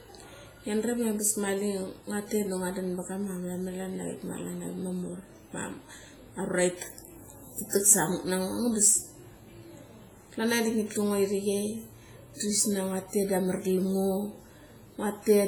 ngia dram ia angabas mali ngua tet du ngua dan vet ka meraman klan avuk. Ma mor. Ma arua ti tak samuk nango. Klan avik di ngi tlu ngo irik chei da gisnia amar galam ngo, ngua tet